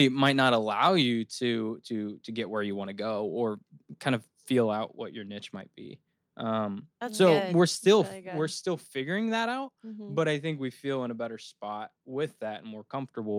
might not allow you to to to get where you want to go or kind of feel out what your niche might be. Um, That's so good. we're still really we're still figuring that out, mm-hmm. but I think we feel in a better spot with that, and more comfortable